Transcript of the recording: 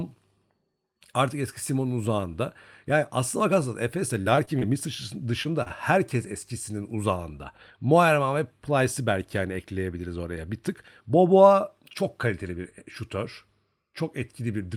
Artık eski Simon'un uzağında. Yani aslına bakarsanız Efes'te Larkin ve Mister dışında herkes eskisinin uzağında. Moerman ve Plyce'i belki yani ekleyebiliriz oraya bir tık. Boboa çok kaliteli bir şutör. Çok etkili bir